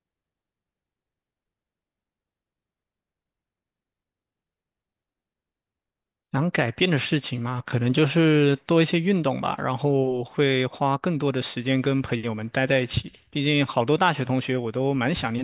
能改变的事情嘛，可能就是多一些运动吧，然后会花更多的时间跟朋友们待在一起。毕竟好多大学同学我都蛮想念